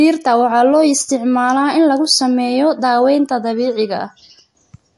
dhirta waxaa loo isticmaalaa in lagu sameeyo daaweynta dabiiciga ah.